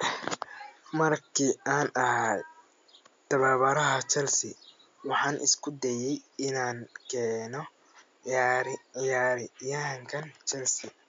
"Markii aan ahaa tababaraha Chelsea, waxaan isku dayay inaan keeno ciyaaryahankan Chelsea."